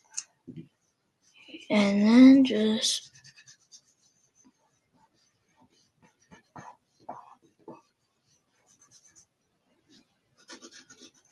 And then just